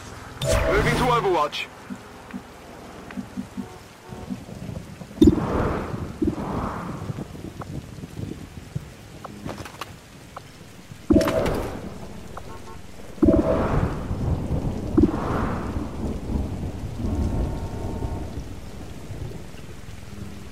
Moving to Overwatch.